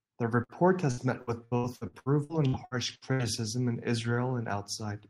The report has met with both approval and harsh criticism in Israel and outside.